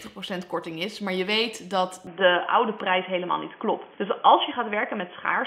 99% korting is, maar je weet dat de oude prijs helemaal niet klopt. Dus als je gaat werken met schaarste,